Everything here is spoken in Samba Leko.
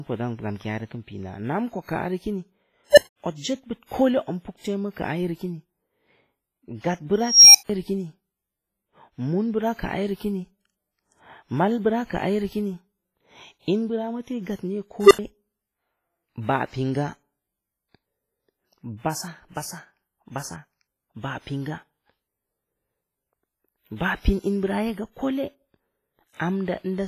ko dan lamkeya rii dan kiin piinaa, naam ko kii aah rii kiinii, odjed beud koole zong puktemu keu aye rii kiinii, gad beuraa rii kiinii, mun beura keu aye rii kinii, mal beura keu aye rii kiinii, in beuraa mu teui gad ye koole, baah piin ga, bassah-bassah-bassaah, baah piin gaa, baah piin in beuraa ye gaa koole, amdaa nda